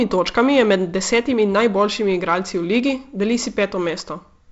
točkami je med desetimi najboljšimi igralci v ligi, deli si peto mesto.